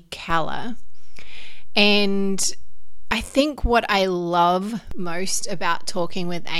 Keller. And I think what I love most about talking with